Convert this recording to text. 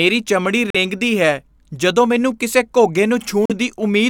ਮੇਰੀ ਚਮੜੀ ਰੇਂਗਦੀ ਹੈ ਜਦੋਂ ਮੈਨੂੰ ਕਿਸੇ ਘੋਗੇ ਨੂੰ ਛੂਹਣ ਦੀ ਉਮੀਦ